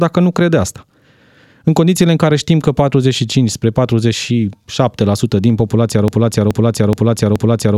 dacă nu crede asta. În condițiile în care știm că 45 spre 47% din populația și